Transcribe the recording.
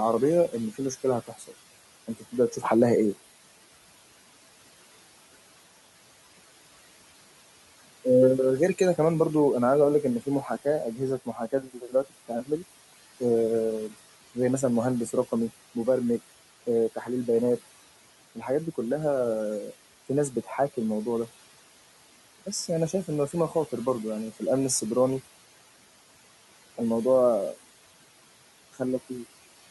ان في مشكلة هتحصل انت تبدأ تشوف حلها ايه آه، غير كده كمان برضو انا عايز اقول لك ان في محاكاه اجهزه محاكاه دلوقتي بتتعمل آه، زي مثلا مهندس رقمي مبرمج آه، تحليل بيانات الحاجات دي كلها آه، في ناس بتحاكي الموضوع ده بس انا شايف انه في مخاطر برضو يعني في الامن السيبراني الموضوع خلى فيه